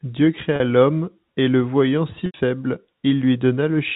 Dieu créa l’homme, et le voyant si faible, il lui donna le chien